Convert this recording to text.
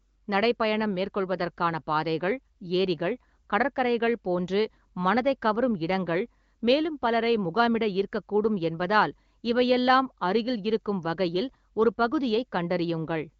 நடைப் பயணம் மேற்கொள்வதற்கான பாதைகள், ஏரிகள், கடற்கரைகள் போன்று மனதைக் கவரும் இடங்கள், மேலும் பலரை முகாமிட ஈர்க்கக்கூடும் என்பதால் இவை எல்லாம் அருகில் இருக்கும் வகையில் ஒரு பகுதியைக் கண்டறியுங்கள்.